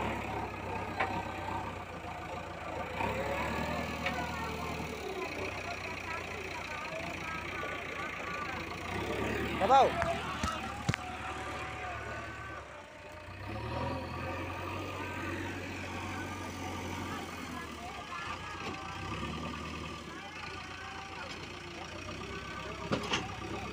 Tá bom?